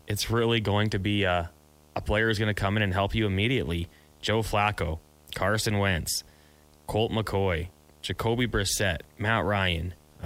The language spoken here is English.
it's really going to be. Uh, a player is going to come in and help you immediately. Joe Flacco, Carson Wentz, Colt McCoy, Jacoby Brissett, Matt Ryan,